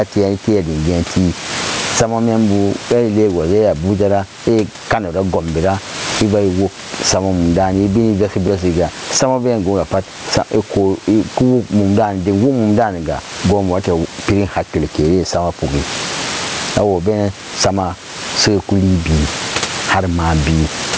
ete'an ete'a dim geenti sama membu en-logos en-abuja ra en-kanora-gombera ebawog sama mum da'ani ebini vesi- vesiga sama beengo ga pat kuwug mum dacin dim wug-mum daniga go'on wote pirin hakkilokere soma puggi awobenan sama seyku liebien harma'an bien